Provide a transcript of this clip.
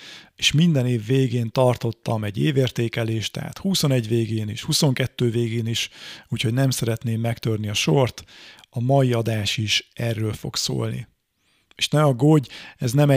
és minden év végén tartottam egy évértékelést, tehát 21 végén is, 22 végén is, úgyhogy nem szeretném megtörni a sort. A mai adás is erről fog szólni és ne aggódj, ez nem